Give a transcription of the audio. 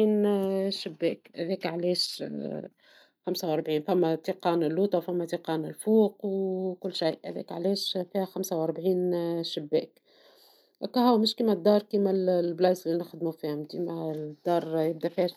شباك هذاكا علاش خمسة وربعين ، ثما لي تلقاهم اللوطا ، وثما لي تلقاهم الفوق ، وكل شي ، هكاهو مش كما الدار كما لبلايص لي نخدموا فيهم ، مثلا ديما الدار يبدى فيها